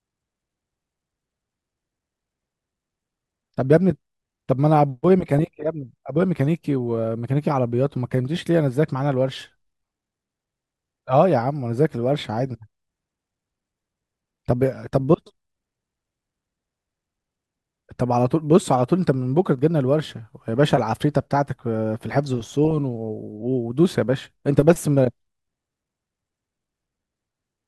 طب يا ابني طب ما انا ابويا ميكانيكي يا ابني ابويا ميكانيكي وميكانيكي عربيات وما كلمتنيش ليه انزلك معانا الورشه اه يا عم انا ذاك الورشه عادي طب طب بص طب على طول بص على طول انت من بكره تجيلنا الورشه يا باشا العفريته بتاعتك في الحفظ والصون و- و- ودوس يا باشا انت بس